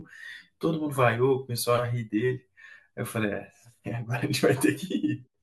todo mundo vaiou, começou a rir dele. Aí eu falei, é, agora a gente vai ter que ir.